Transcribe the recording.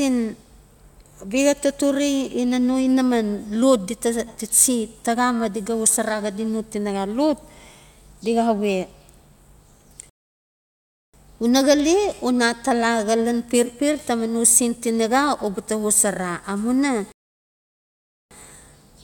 sin biaxa totore ina no inaman lot dita se taxa, ma dixa xosora xadi no tinaxa lot, dixa we una xale, una atala xa lan perper taman no sen tinaxa u ba ta xosora, amuna